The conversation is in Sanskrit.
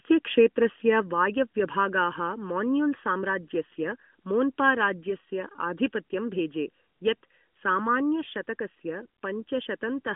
अस्य क्षेत्रस्य वायव्यभागाः मोन्युल् साम्राज्यस्य मोन्पा राज्यस्य आधिपत्यं भेजे यत् सामान्यशतकस्य पञ्चशतंतः